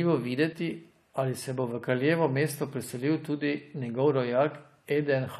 videti, ali se bo v kraljevo mesto preselil tudi njegov rojak Eden